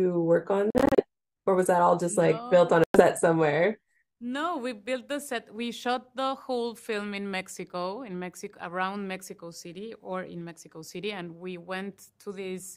to work on that, or was that all just like no. built on a set somewhere? No, we built the set. We shot the whole film in Mexico, in Mexico, around Mexico City, or in Mexico City, and we went to this